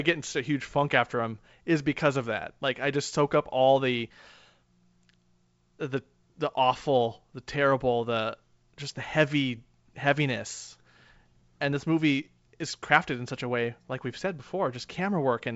get into a huge funk after them is because of that. Like, I just soak up all the the the awful, the terrible, the just the heavy heaviness. And this movie is crafted in such a way, like we've said before, just camera work and